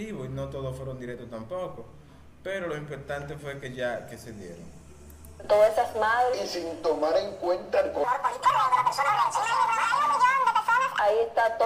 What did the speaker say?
y no todos fueron directos tampoco. Pero lo importante fue que ya que se dieron. Todas esas madres. Y sin tomar en cuenta el color político de la persona correcto. Imagínense, donde hay un millón de personas, ahí está